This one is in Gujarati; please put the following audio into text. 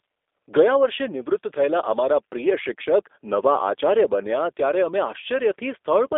ગયા વર્ષે નિવૃત્ત થયેલા અમારા પ્રિય શિક્ષક નવા આચાર્ય બન્યા ત્યારે અમે આશ્ચર્યથી સ્થળ